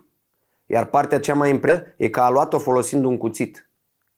iar partea cea mai impresionantă e că a luat-o folosind un cuțit.